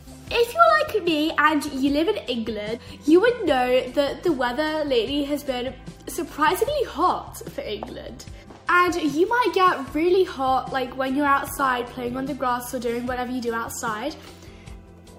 If you're like me and you live in England, you would know that the weather lately has been surprisingly hot for England. And you might get really hot like when you're outside playing on the grass or doing whatever you do outside.